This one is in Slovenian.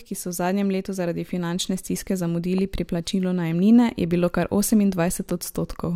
ki so v zadnjem letu zaradi finančne stiske zamudili pri plačilu najemnine, je bilo kar osemindvajset odstotkov.